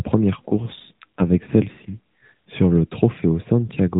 première course avec celle-ci, sur le Trofeo Santiago